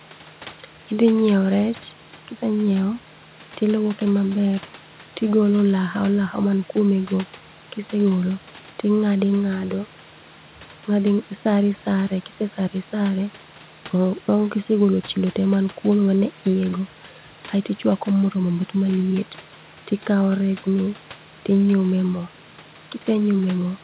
Idhi nyiewo rech, ki isenyiewo ti iluoke ma ler, to igolo olaha olaha man kuom go. Ki isegolo ti ingade ing'ado, isaro isare, ki isesare isare bang' ki isegolo chilo to ma nitie kuom go ma ni iye go aeto tichwako mo mondo obed ma liet ti ikawo rech ni ti inyumo e mo ,kisenyumo e mo